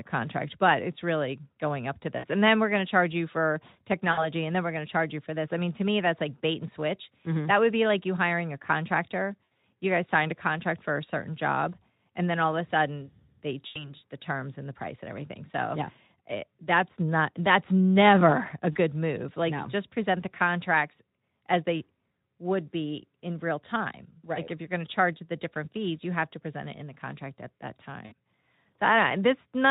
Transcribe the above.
contract, but it's really going up to this. And then we're going to charge you for technology and then we're going to charge you for this. I mean, to me, that's like bait and switch. Mm-hmm. That would be like you hiring a contractor. You guys signed a contract for a certain job and then all of a sudden they change the terms and the price and everything. So yeah. It, eh, that's not that's never a good move. Like no. just present the contracts as they would be in real time. Right. Like if you're going to charge the different fees, you have to present it in the contract at that time. So I don't, this none